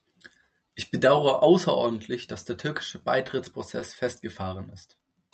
Ich bedaure außerordentlich, dass der türkische Beitrittsprozess festgefahren ist.